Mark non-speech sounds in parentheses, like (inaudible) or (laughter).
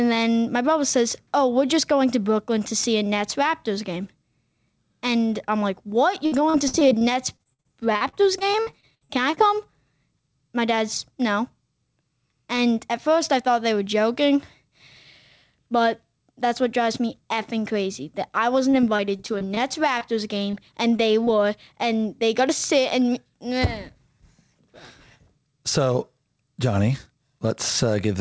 then my brother says, "Oh, we're just going to Brooklyn to see a Nets Raptors game." And I'm like, "What? You're going to see a Nets Raptors game? Can I come? My dad's, no. And at first I thought they were joking, but that's what drives me effing crazy that I wasn't invited to a Nets Raptors game and they were, and they got to sit and. (sniffs) So, Johnny, let's uh, give